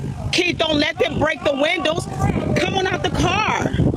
Keith, Don't let them break the windows. Come on out the car.